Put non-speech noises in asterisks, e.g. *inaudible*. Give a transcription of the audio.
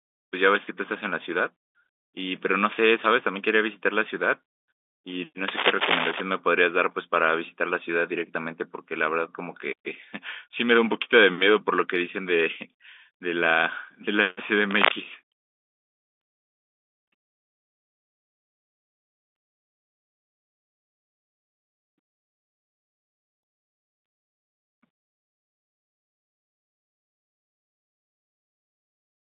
Pues ya ves que tú estás en la ciudad y pero no sé, ¿sabes? También quería visitar la ciudad y no sé qué recomendación me podrías dar pues para visitar la ciudad directamente porque la verdad como que *laughs* sí me da un poquito de miedo por lo que dicen de *laughs* de la de la CDMX.